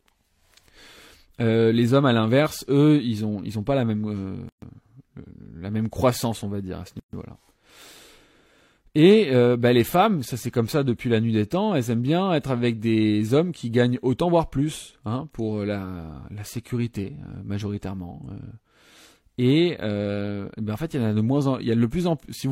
Euh, les hommes, à l'inverse, eux, ils n'ont ils ont pas la même, euh, la même croissance, on va dire, à ce niveau-là. Et euh, bah, les femmes, ça c'est comme ça depuis la nuit des temps, elles aiment bien être avec des hommes qui gagnent autant, voire plus, hein, pour la, sécurité, majoritairement. Et ben, en fait, il y en a de moins en il le plus en si vous